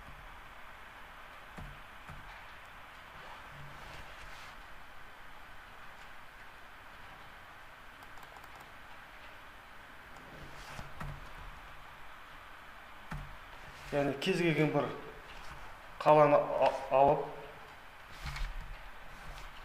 кез келген бір қаланы алып